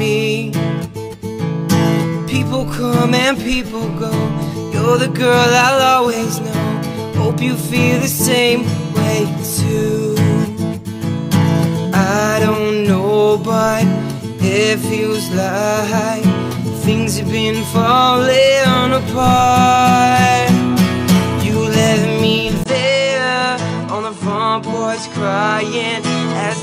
me People come and people go You're the girl I'll always know Hope you feel the same way too I don't know but it feels like Things have been falling apart Was crying as